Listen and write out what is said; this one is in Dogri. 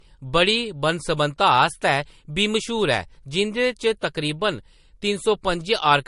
बड़ी बन्न-सबन्नता आस्तै बी मश्हूर ऐ, जिंʼदे च तकरीबन तिन सौ पंजी ऑर्किड